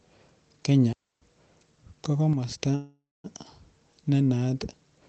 Kenya ko komasta ne naat